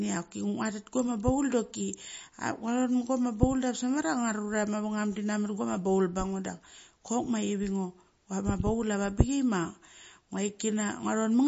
choki ngua chet. Guama baul doki angebes mamar chia anga ma rura mavengam de thi na mat gua ma baul bango dak chok ma chivingo ama baul avang bichai ma ngua chon ma